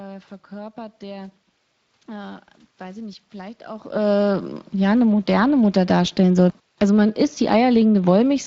verkörpert, der äh, weiß ich nicht, vielleicht auch äh, ja, eine moderne Mutter darstellen soll. Also man ist die eierlegende Wollmilchsau